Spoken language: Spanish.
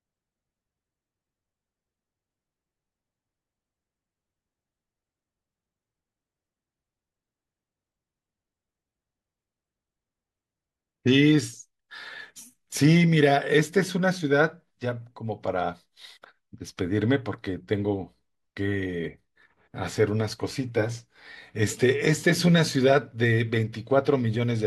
Sí, s- sí, mira, esta es una ciudad, ya como para despedirme, porque tengo que hacer unas cositas. Este, esta es una ciudad de 24 millones de